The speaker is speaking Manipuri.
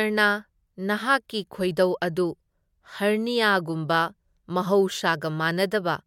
ꯅꯍꯥꯛꯀꯤ ꯈꯣꯢꯗꯧ ꯑꯗꯨ ꯍꯔꯅꯤꯌꯥꯒꯨꯝꯕ ꯃꯍꯧꯁꯥꯒ ꯃꯥꯟꯅꯗꯕ